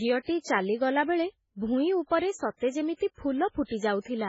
ଝିଅଟି ଚାଲିଗଲାବେଳେ, ଭୁଇଁ ଉପରେ ସତେ ଯେମିତି ଫୁଲ ଫୁଟିଯାଉଥିଲା